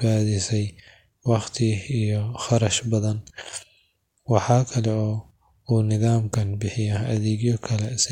badbaadisay waqti iyo kharash badan. Waxa kale oo uu nidaamkani bixiyaa adeegyo kale